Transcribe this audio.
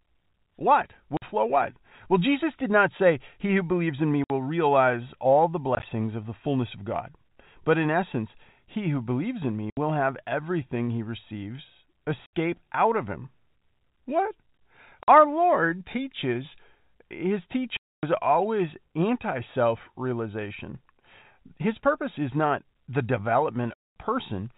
what? Will flow what? Well, Jesus did not say, He who believes in me will realize all the blessings of the fullness of God. But in essence, he who believes in me will have everything he receives escape out of him. What? Our Lord teaches, his teaching was always anti self realization. His purpose is not the development person.